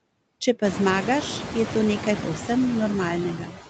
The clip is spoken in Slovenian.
Če pa zmagaš, je to nekaj povsem normalnega.